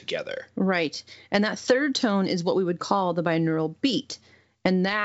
together. Right. And that third tone is what we would call the binaural beat. And that